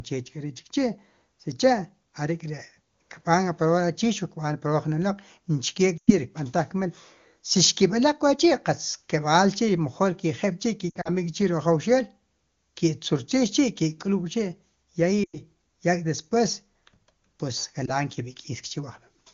qachechk'ri chik chi' sicha' are' ri kb'an aprobar achi i kb'an aprobar jun wnaq nchke ri kb'antaj kmal si xkib'elak wachi qatz keb'al mejor ke je'l k'chi ki k'amb'ik chi ruk' ajowxeel ki tzurtzis k'chi ki k'lub' chi yak' despues pues galaan xkubek'iis k'chi wu ajlob'